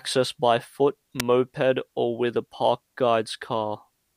accessed by foot, moped or with a park guide's car.